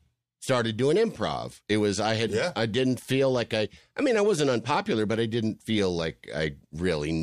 started doing improv. It was I had yeah. I didn't feel like I. I mean, I wasn't unpopular, but I didn't feel like I really